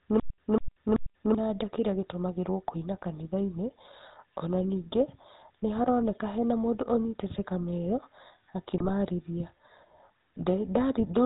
kĩnanda kĩrĩa gĩtũmagĩrwo kũina kanitha-inĩ, ona ningĩ, nĩ haroneka hena mũndũ ũnyitĩte kamero akĩmarĩria, ndona